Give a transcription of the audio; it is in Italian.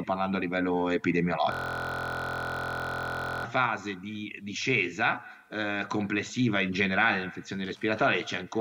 parlando a livello epidemiologico. fase di discesa eh, complessiva in generale delle infezioni respiratorie, c'è ancora,